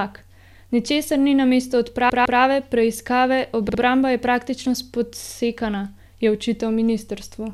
Novak: "Ničesar ni namesto odprave preiskave, obramba je praktično spodsekana," je očital ministrstvu.